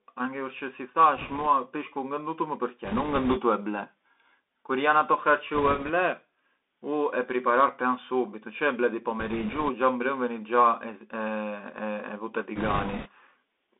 anchi përçë si thash, mua pishku ngë ndutu më përqen, u ngë ndutu e ble, kur jan ato herë çe e ble, u e priparar subitu, çë e ble di pomeriggiu? U gia mbrënvenit già e vu te digani,